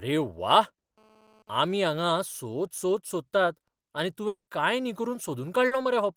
अरे व्वा, आमी हांगां सोद सोद सोदतात आनी तुवें कांय न्ही करून सोदून काडलो मरे हो